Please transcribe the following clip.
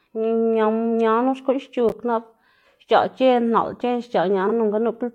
ñi-ña- ñanu xkuꞌn xc̲h̲ug nap xc̲h̲aꞌ c̲h̲en, naꞌl c̲h̲en xc̲h̲aꞌ ñaná nonga nup